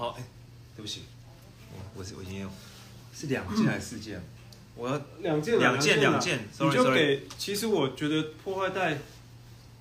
后，哎，对不起，我我我已经用是两件还是四件？我要两件两件两件，Sorry Sorry。其实我觉得破坏袋